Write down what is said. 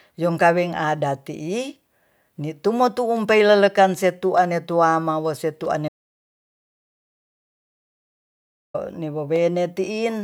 yong kaweng adat tii nitumo tuumpey lelekan setuan tuama wesetuan woa wewene tiin